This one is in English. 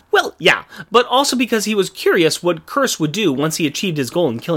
Well, yeah, but also because he was curious what Curse would do once he achieved his goal in killing